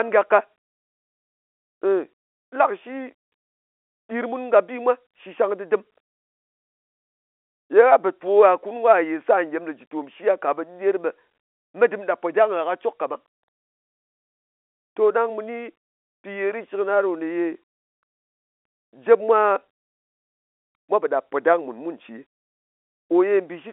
gak ka. Èy, la kɨ shi ɗir mun ka bi mwa shɨshang dɨdɨm. Ye gha bèt po, gha kun ka ye sar ngyem lē jɨ ntòm shi gha ka, ɓe ɗɨder ɓe met dɨm ɗap podang gha ka cok kaɓang. To ɗang mu ni bi ye ritshɨkna ɗo ne ye jep mwa pò ɗàp kɨ podang mùn mun ce. Ko ye mbìshit